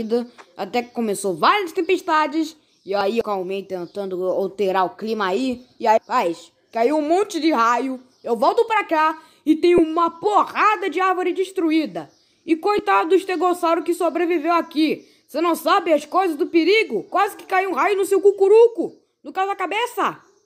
vida, até que começou várias tempestades, e aí calmei tentando alterar o clima aí, e aí, paz, caiu um monte de raio, eu volto pra cá e tem uma porrada de árvore destruída. E coitado do estegossauro que sobreviveu aqui. Você não sabe as coisas do perigo? Quase que caiu um raio no seu cucuruco, no caso da cabeça.